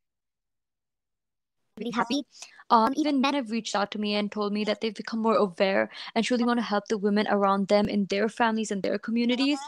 really happy. Um, even men have reached out to me and told me that they've become more aware and truly want to help the women around them in their families and their communities,